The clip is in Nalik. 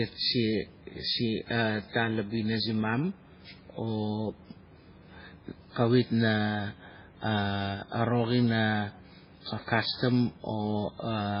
se o ta la bina simam. o kawit na roxina kastam o.